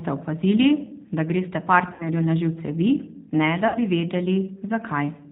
ste opazili, da greste partnerju na živce vi, ne da bi vedeli, zakaj?